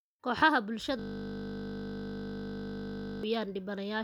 Kooxaha bulshada caawiyaan dhibanayaasha.